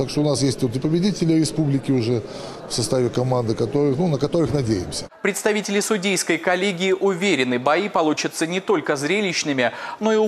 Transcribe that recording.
Так что у нас есть тут и победители республики уже в составе команды, которых, ну, на которых надеемся. Представители судейской коллегии уверены, бои получатся не только зрелищными, но и